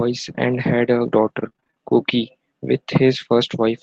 twice and had a daughter, "Coqui", with his first wife,